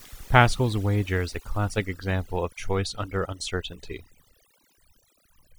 Pascal's Wager is a classic example of a choice under uncertainty.